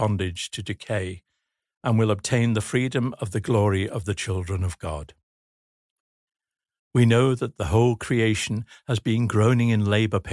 bondage to decay and will obtain the freedom of the glory of the children of God. We know that the whole creation has been groaning in labour